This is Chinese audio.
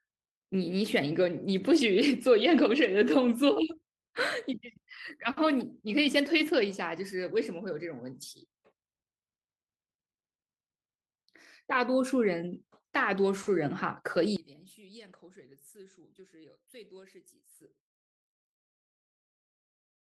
你你选一个，你不许 做咽口水的动作。然后你你可以先推测一下，就是为什么会有这种问题。大多数人，大多数人哈，可以连续咽口水的次数就是有最多是几次？